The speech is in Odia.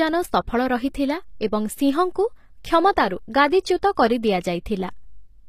ସଫଳ ରହିଥିଲା ଏବଂ ସିଂହଙ୍କୁ କ୍ଷମତାରୁ ଗାଦିଚ୍ୟୁତ କରି ଦିଆଯାଇଥିଲା ।